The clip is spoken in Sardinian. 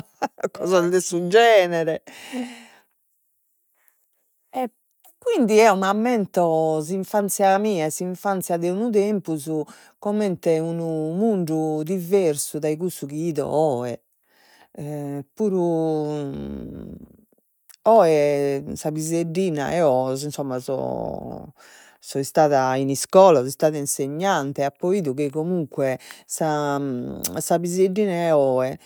cosas de su genere, e quindi eo m'ammento s'infanzia mia e s'infanzia de unu tempus, comente unu mundu diversu dai custu chi 'ido oe e oe, sa piseddina eo insomma so istada in iscola so istada insegnante apo 'idu chi comunque sa piseddina 'e oe